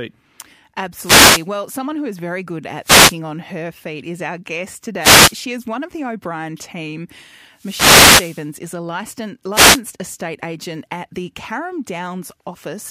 feet. Absolutely. Well, someone who is very good at thinking on her feet is our guest today. She is one of the O'Brien team Michelle Stephens is a licensed estate agent at the Carrum Downs office.